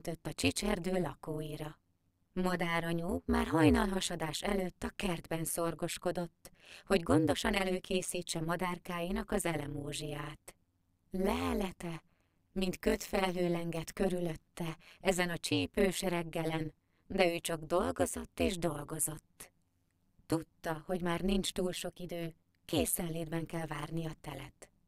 a csicserdő lakóira. Madáranyú már hajnalhasadás előtt a kertben szorgoskodott, hogy gondosan előkészítse madárkáinak az elemózsiát. Lelete, mint kötfelhő lengett körülötte ezen a csípős reggelen, de ő csak dolgozott és dolgozott. Tudta, hogy már nincs túl sok idő, készenlétben kell várni a telet.